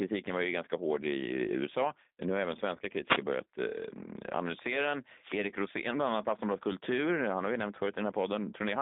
kritiken var ju ganska hård i USA. Nu har även svenska kritiker börjat analysera den. Erik Rosén, bland annat på Aftonbladet Kultur, han har vi nämnt förut i den här podden. Tror ni